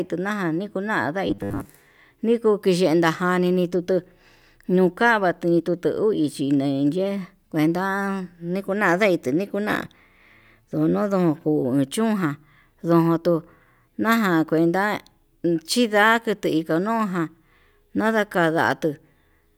taján nikuke yenda janii ini tutu nukandu ini tuu ichí neiye'e enda nikona tei tini kuna'a ndono nonkuu chúnjan ndonto naján cuenta uun chinda uni niko ñoján nadakandatuu